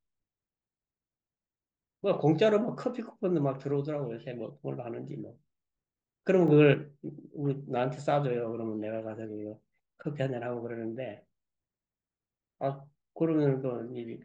뭐 공짜로 막 커피 쿠폰도 막 들어오더라고 요새 뭐 그걸로 하는지 뭐그면 그걸 우리 나한테 싸줘요 그러면 내가 가서 그 커피 한잔 하고 그러는데 아 그러면 또 이-